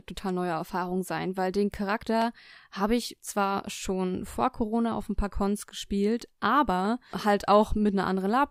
total neue Erfahrung sein, weil den Charakter habe ich zwar schon vor Corona auf ein paar Cons gespielt, aber halt auch mit einer anderen